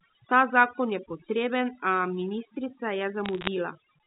Ta zakon je potreben, a ministrica je zamudila.